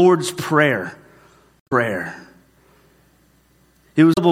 Lord's Prayer, prayer. It was incredible